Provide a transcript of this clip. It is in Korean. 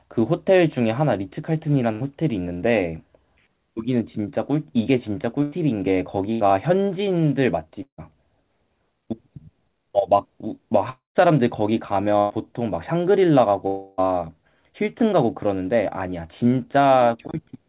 그 호텔 중에 하나 리츠칼튼이라는 호텔이 있는데, 여기는 진짜 꿀, 이게 진짜 꿀팁인 게 거기가 현지인들 맛집이야. 어, 막, 우- 막 사람들 거기 가면 보통 막 샹그릴라 가고 막 힐튼 가고 그러는데 아니야. 진짜